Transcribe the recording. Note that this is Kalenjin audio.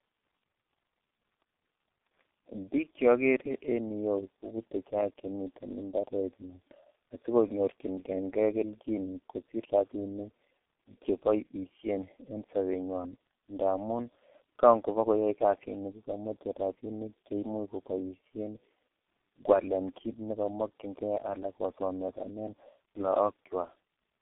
puse) bik cheokere en yuu kobute chemite impar asikonyorcinen kei kelychin kosich rabinik che boishoni en sobenywan indamin kan kobokoyo kazini ko komoche rabinik che imuch koboishen kalen kit ne komokyin kei ala kosomesanen lok chwak.